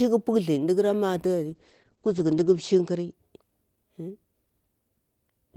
ku puththla nɗikura matari kuzuku ndikuh shimkur